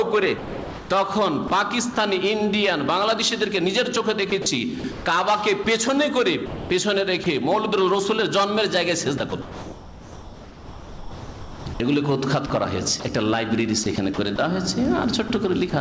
করে তখন পাকিস্তানি ইন্ডিয়ান বাংলাদেশিদেরকে নিজের চোখে দেখেছি কাবাকে পেছনে করে পেছনে রেখে মৌলুদুর রসুলের জন্মের জায়গায় সেজদা করত এগুলোকে উৎখাত করা হয়েছে একটা লাইব্রেরি সেখানে করে দেওয়া হয়েছে আর ছোট্ট করে লেখা